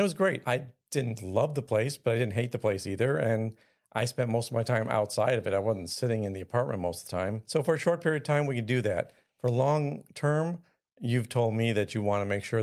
it was great. I didn't love the place, but I didn't hate the place either. And I spent most of my time outside of it. I wasn't sitting in the apartment most of the time. So for a short period of time, we could do that. For long term, you've told me that you want to make sure